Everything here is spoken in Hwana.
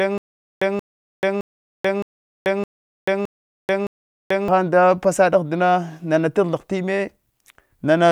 gulen wasa da pasade ahdina nana taghth tima nana